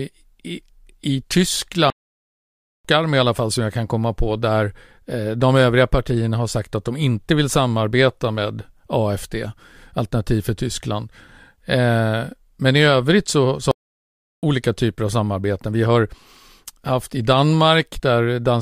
i, i Tyskland, arm i alla fall, som jag kan komma på, där Eh, de övriga partierna har sagt att de inte vill samarbeta med AFD, Alternativ för Tyskland. Eh, men i övrigt så, så olika typer av samarbeten. Vi har haft i Danmark där Dansk